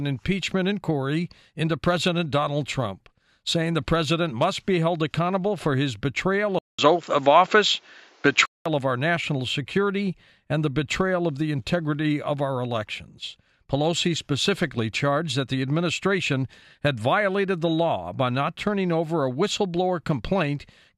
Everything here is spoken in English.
impeachment inquiry into President Donald Trump, saying the president must be held accountable for his betrayal of his oath of office, betrayal of our national security, and the betrayal of the integrity of our elections. Pelosi specifically charged that the administration had violated the law by not turning over a whistleblower complaint